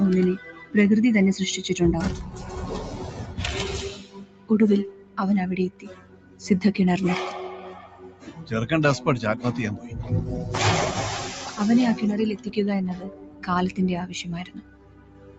ഒന്നിനെ പ്രകൃതി തന്നെ സൃഷ്ടിച്ചിട്ടുണ്ടാവും ഒടുവിൽ അവൻ അവിടെ എത്തി സിദ്ധ ചെറുക്കൻ ഡ്രസ് പഠിച്ച് ആത്മഹത്യ ചെയ്യാൻ പോയി അവനെ ആ കിണറിൽ എത്തിക്കുക എന്നത് കാലത്തിന്റെ ആവശ്യമായിരുന്നു